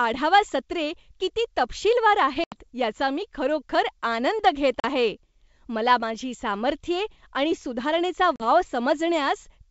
आढावा सत्रे किती तपशीलवार आहेत याचा मी खरोखर आनंद घेत आहे, मला माझी सामर्थ्ये आणि सुधारणेचा वाव समजण्यास